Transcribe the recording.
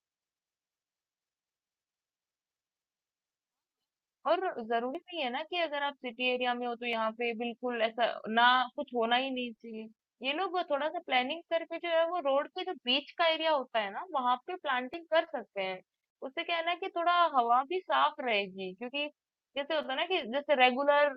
और ज़रूरी नहीं है ना कि अगर आप सिटी एरिया में हो तो यहाँ पे बिल्कुल ऐसा ना कुछ होना ही नहीं चाहिए। ये लोग वो थोड़ा सा प्लानिंग करके जो है वो रोड के जो बीच का एरिया होता है ना, वहाँ पे प्लांटिंग कर सकते हैं। उससे क्या है ना कि थोड़ा हवा भी साफ रहेगी क्योंकि जैसे होता है ना कि जैसे रेगुलर